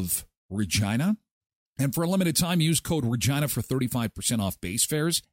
Regina, and for a limited time, use code Regina for 35% off base fares.